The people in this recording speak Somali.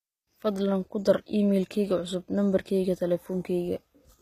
fadhlan ku dar iimaylkeyga cusub nambarkeyga telefonkeyga